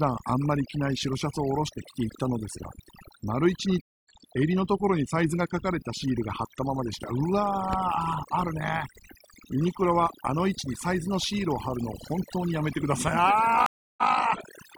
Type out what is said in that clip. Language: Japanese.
段あんまり着ない白シャツを下ろして着ていったのですが、丸一日、襟のところにサイズが書かれたシールが貼ったままでした。うわー、あるね。ユニクロはあの位置にサイズのシールを貼るのを本当にやめてください。あ